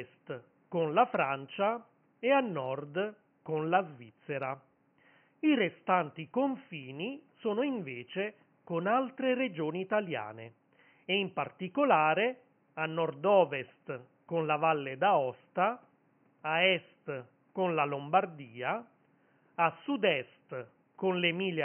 ovest con la Francia e a nord con la Svizzera. I restanti confini sono invece con altre regioni italiane e in particolare a nord-ovest con la Valle d'Aosta, a est con la Lombardia, a sud-est con